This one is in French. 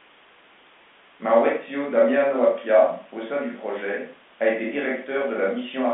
Maurizio Damiano-Appia, au sein du projet, a été directeur de la mission